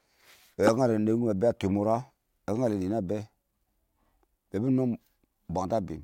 yakɪ ngalɛ nɛbun kɪmə be ya twɪɪn mʊra wɔ yakɪ ngalɛ nɪnɪ a bɛ yabɪ nɔ mʊra,